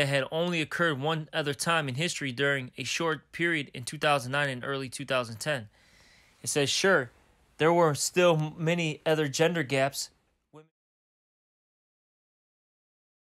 had only occurred one other time in history during a short period in 2009 and early 2010. It says, sure, there were still many other gender gaps. Women were more likely than men to uh,